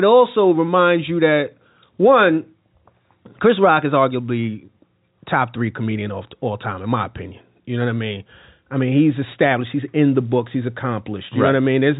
also reminds you that one, Chris Rock is arguably top three comedian of all time, in my opinion. You know what I mean? I mean, he's established. He's in the books. He's accomplished. You right. know what I mean? There's